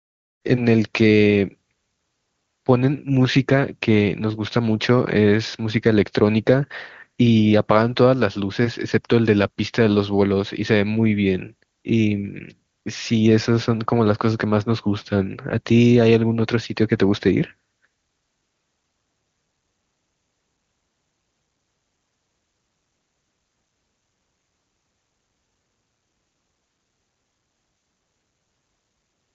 en el que ponen música que nos gusta mucho, es música electrónica y apagan todas las luces excepto el de la pista de los vuelos y se ve muy bien. Y mm, sí, esas son como las cosas que más nos gustan. ¿A ti hay algún otro sitio que te guste ir?